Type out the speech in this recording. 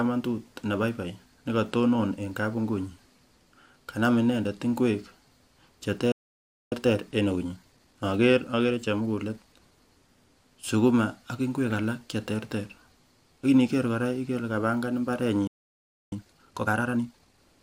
chepkametut nebaibai nekotonon en kapungunyik kanam inendet ngwek cheterter en eunyin, inoker akere chemukuliet, sukuma ak ngwek alak cheterter, akiniker kora iker ile kapangan mbarenyi kokararanit